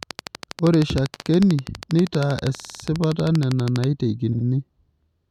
Ore shakeni neitaa esipata nena naitekini.